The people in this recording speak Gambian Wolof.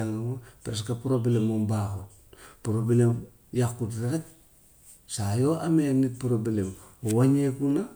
jàmm, parce que problème moom baaxut. Problème yàqute rek, saa yoo amee nit problème wàññeeku na,